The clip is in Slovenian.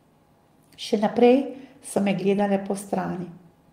Še naprej so me gledale postrani.